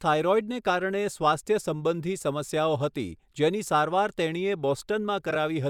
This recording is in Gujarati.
થાઇરોઇડને કારણે સ્વાસ્થ્ય સંબંધી સમસ્યાઓ હતી, જેની સારવાર તેણીએ બોસ્ટનમાં કરાવી